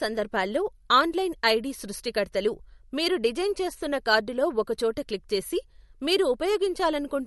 సందర్భాల్లో, online ID సృష్టికర్తలు మీరు డిజైన్ చేస్తున్న కార్డులో ఒక చోట క్లిక్ చేసి, మీరు ఉపయోగించాలనుకుంటున్న